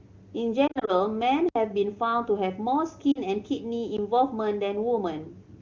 in general man have been found to have more skin and kidney involvement than woman